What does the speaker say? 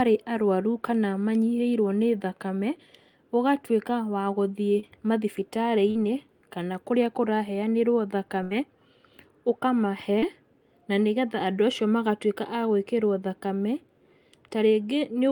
marĩ arwaru kana manyihĩirwo nĩ thakame, ũgatuĩka wa gũthiĩ mathibitarĩ-inĩ kana kũrĩa kũraheanĩrwo thakame, ũkamahe, na nĩgetha andũ acio magatuĩka a gwĩkĩrwo thakame, ta rĩngĩ